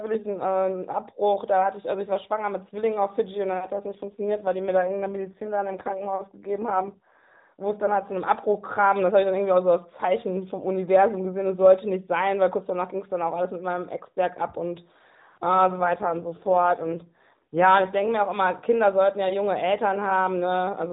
einen, äh, einen Abbruch. Da hatte ich, also ich war schwanger mit Zwillingen auf Fidschi und dann hat das nicht funktioniert, weil die mir da irgendeine Medizin dann im Krankenhaus gegeben haben, wo es dann halt zu einem Abbruch kam. Das habe ich dann irgendwie auch so als Zeichen vom Universum gesehen. Es sollte nicht sein, weil kurz danach ging es dann auch alles mit meinem Ex bergab und Ah, so weiter und so fort. Und ja, ich denke mir auch immer, Kinder sollten ja junge Eltern haben, ne? Also,